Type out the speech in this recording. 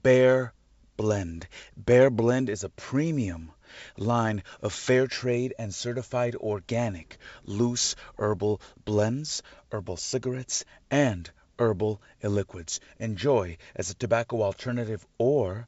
Bear Blend. Bear Blend is a premium line of fair trade and certified organic loose herbal blends, herbal cigarettes, and herbal e-liquids. Enjoy as a tobacco alternative or